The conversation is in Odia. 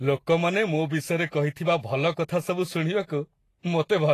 ଲୋକମାନେ ମୋ ବିଷୟରେ କହିଥିବା ଭଲ କଥା ସବୁ ଶୁଣିବାକୁ ମୋତେ